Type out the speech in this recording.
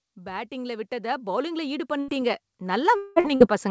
பேட்டிங்க்ல விட்டத பெளலிங்க்ல ஈடு பண்ணிட்டீங்க. நல்லா விளையாடுனீங்க, பசங்களா.